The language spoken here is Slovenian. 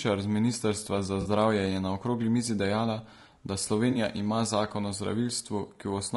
Tičar z ministrstva za zdravje je na okrogli mizi dejala, da Slovenija ima zakon o zdravilstvu, ki v